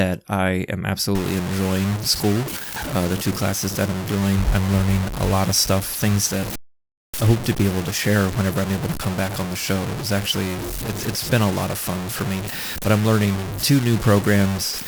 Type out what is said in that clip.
that I am absolutely enjoying school. Uh, the two classes that I'm doing, I'm learning a lot of stuff, things that I hope to be able to share whenever I'm able to come back on the show. It was actually, it, it's been a lot of fun for me. But I'm learning two new programs